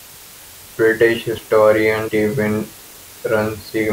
British historian Steven Runciman